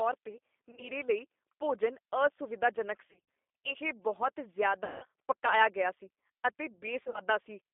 ਤੌਰ 'ਤੇ ਮੇਰੇ ਲਈ, ਭੋਜਨ ਅਸੁਵਿਧਾਜਨਕ ਸੀ। ਇਹ ਬਹੁਤ ਜ਼ਿਆਦਾ ਪਕਾਇਆ ਗਿਆ ਸੀ ਅਤੇ ਬੇਸੁਆਦਾ ਸੀ।